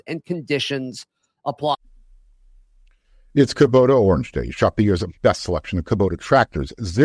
and conditions apply. It's Kubota Orange Day. Shop the year's best selection of Kubota tractors, zero